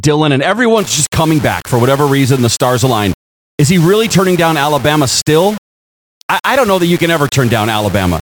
Dylan and everyone's just coming back for whatever reason, the stars align, is he really turning down Alabama still? I, I don't know that you can ever turn down Alabama